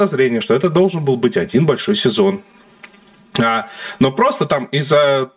подозрение, что это должен был быть один большой сезон. А, но просто там из-за